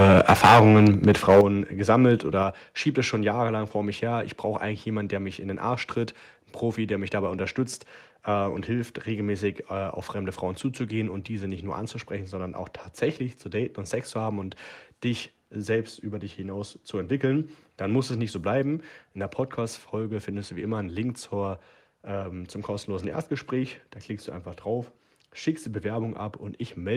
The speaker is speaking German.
Erfahrungen mit Frauen gesammelt oder schiebe das schon jahrelang vor mich her. Ich brauche eigentlich jemanden, der mich in den Arsch tritt, einen Profi, der mich dabei unterstützt äh, und hilft, regelmäßig äh, auf fremde Frauen zuzugehen und diese nicht nur anzusprechen, sondern auch tatsächlich zu daten und Sex zu haben und dich selbst über dich hinaus zu entwickeln, dann muss es nicht so bleiben. In der Podcast-Folge findest du wie immer einen Link zur, ähm, zum kostenlosen Erstgespräch. Da klickst du einfach drauf schickst die Bewerbung ab und ich melde